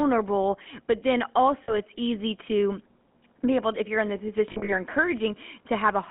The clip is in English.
vulnerable. But then also it's easy to be able to, if you're in the position where you're encouraging to have a